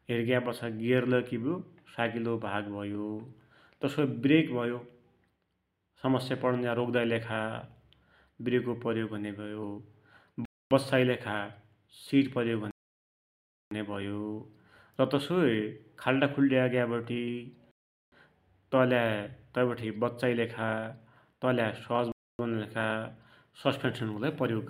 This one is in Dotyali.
हेरिग्या कि भयो गेयर लै साइकिलको भाग भयो, तसोई ब्रेक भयो, समस्या पडुञ्ज्या रोक्दाकी लेखा ब्रेक को प्रयोग हुन्या भयो, बस्साकी लेखा सिट प्रयोग हुन्या भयो र तसोई खाल्टा खुल्टी आइग्याबती तै बठे बच्चाकी लेखा, तैलाइ सहज बनुनाकी लेखा सस्पेन्सन लै प्रयोग